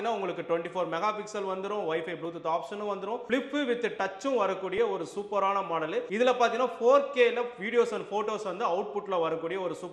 உங்களுக்கு twenty four mega pixel வந்துடும் wifi bluetooth ஆப்ஷனும் வந்துடும் ஃப்ளிப்பு வித் டச்சும் வரக்கூடிய ஒரு சூப்பரான மாடல் இதில் பார்த்தீங்கன்னா ஃபோர் கேல வீடியோஸ் அண்ட் ஃபோட்டோஸ் வந்து அவுட்புட்டில் வரக்கூடிய ஒரு